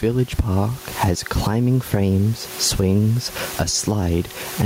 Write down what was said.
village park has climbing frames, swings, a slide and